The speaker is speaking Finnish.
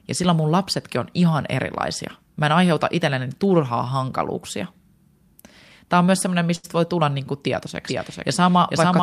ja sillä mun lapsetkin on ihan erilaisia. Mä en aiheuta itselleni turhaa hankaluuksia. Tämä on myös semmoinen, mistä voi tulla niin kuin tietoiseksi. Ja sama vaikka töissä,